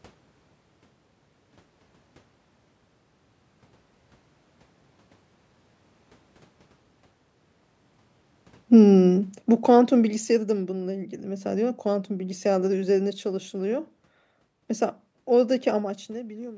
Hmm. Bu kuantum bilgisayarı da mı bununla ilgili? Mesela diyor kuantum bilgisayarları üzerine çalışılıyor. Mesela oradaki amaç ne biliyor